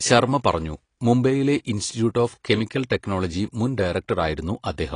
ശർമ പറഞ്ഞു, മുംബൈയിലെ institute of chemical technology മുൻ ഡയറക്ടർ ആയിരുന്നു അദ്ദേഹം.